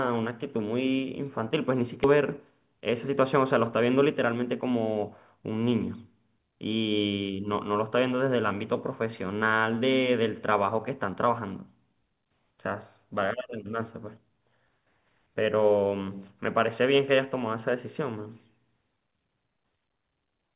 una actitud muy infantil, pues ni siquiera ver esa situación, o sea, lo está viendo literalmente como un niño. Y no, no lo está viendo desde el ámbito profesional de, del trabajo que están trabajando. O sea, s- vale la redundancia, pues. Pero mm, me parece bien que hayas tomado esa decisión, man.